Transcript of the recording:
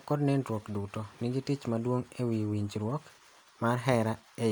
kod nindruok duto nigi tich maduong� e winjruok mar hera e